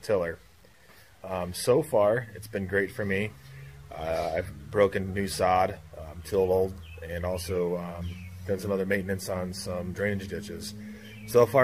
tiller. Um, so far, it's been great for me. Uh, I've broken new sod, um, tilled old, and also um, done some other maintenance on some drainage ditches. So far,